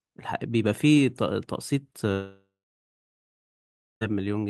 الح- بيبقى فيه ت- تقسيط بمليون